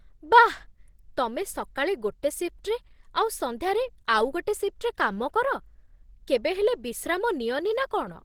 ବାଃ! ତମେ ସକାଳେ ଗୋଟେ ଶିଫ୍ଟ୍ରେ ଆଉ ସନ୍ଧ୍ୟାରେ ଆଉ ଗୋଟେ ଶିଫ୍ଟ୍‌ରେ କାମ କର! କେବେ ହେଲେ ବିଶ୍ରାମ ନିଅନି ନା କ'ଣ?